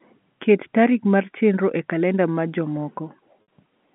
ket tarik mar chenro e kalenda mar jomoko